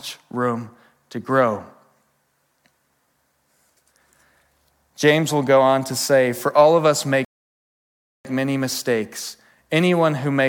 much room to grow. James will go on to say, For all of us make many mistakes. Anyone who